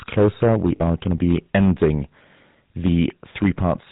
closer, we are going to be ending the three part